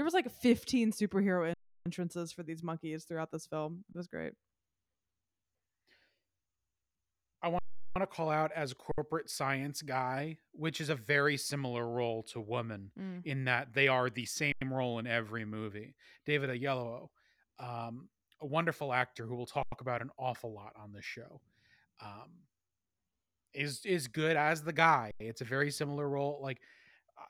was like 15 superhero entrances for these monkeys throughout this film. It was great. I want to call out as corporate science guy, which is a very similar role to woman mm. in that they are the same role in every movie. David Oyelowo, um, a wonderful actor who we'll talk about an awful lot on this show, um, is is good as the guy. It's a very similar role. Like, uh,